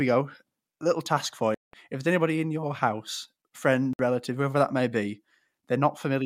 we go. Little task for If there's anybody in your house, friend, relative, whoever that may be, they're not familiar